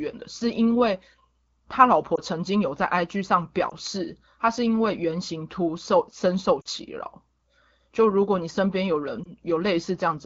愿的，是因为他老婆曾经有在 IG 上表示，他是因为原型秃受深受其扰。就如果你身边有人有类似这样子